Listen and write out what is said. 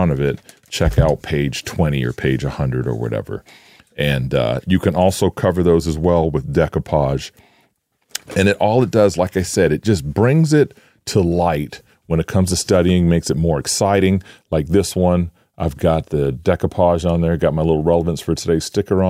of it, check out page 20 or page 100 or whatever. And uh, you can also cover those as well with decoupage. And it all it does, like I said, it just brings it to light when it comes to studying makes it more exciting like this one i've got the decoupage on there got my little relevance for today sticker